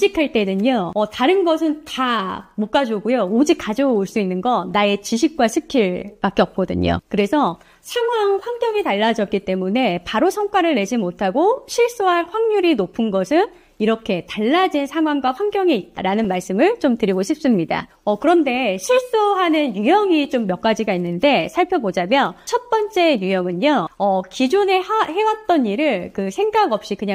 이직할 때는요. 어, 다른 것은 다 못 가져오고요. 오직 가져올 수 있는 거 나의 지식과 스킬밖에 없거든요. 그래서 상황 환경이 달라졌기 때문에 바로 성과를 내지 못하고 실수할 확률이 높은 것은 이렇게 달라진 상황과 환경에 있다라는 말씀을 좀 드리고 싶습니다. 어, 그런데 실수하는 유형이 좀 몇 가지가 있는데 살펴보자면 첫 번째 유형은요, 어, 기존에 하, 해왔던 일을 그 생각 없이 그냥